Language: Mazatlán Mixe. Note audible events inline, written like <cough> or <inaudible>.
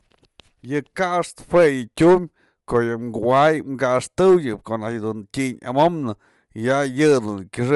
<noise> yë kaxtë jue yë tyumbyë ko'o yë kuay kaxtëyëb ko'o najtyë dun tyñ amomnë ya yëdun kyëxëk